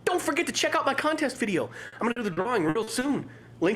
don't forget to check out my contest video. I'm gonna do the drawing real soon. Link